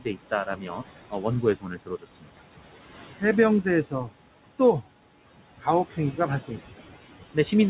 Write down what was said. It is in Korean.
있다라며 어, 원고의 손을 들어줬습니다. 해병대에서 또 가혹행위가 발생했습니다. 네, 시민단체